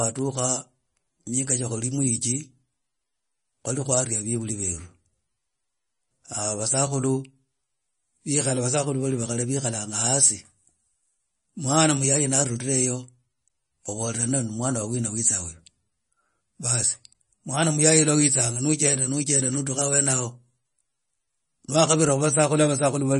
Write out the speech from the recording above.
dukkha mihekha eji khwali khwalia beburi beru. Basakhulu bari ba khale bekhalanga hasi mwana muyayi na rhula eyo babola ni mwana wa wina utsa uyo baas mwna muyayi una witsanga nu genda nu genda nu udukha ahene hao ni wakhabira hene aho basakhulu